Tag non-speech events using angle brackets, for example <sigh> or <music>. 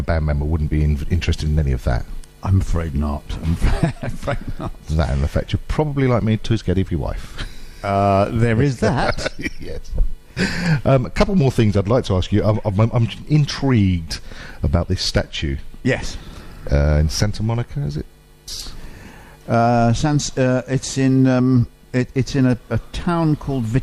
a band member, wouldn't be in- interested in any of that. I'm afraid not. I'm <laughs> afraid not. That in effect, you're probably like me, too scared of your wife. Uh, there is that. yes. Um, a couple more things I'd like to ask you. I'm, I'm, I'm intrigued about this statue. Yes. Uh, in Santa Monica, is it? Uh, sans, uh, it's in um, it, it's in a, a, town called